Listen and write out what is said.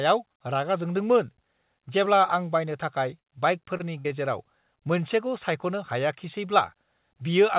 सायाव रागा जोंदोंमोन जेब्ला आं बायनो थाखाय बाइकफोरनि गेजेराव मोनसेखौ सायख'नो हायाखिसैब्ला बियो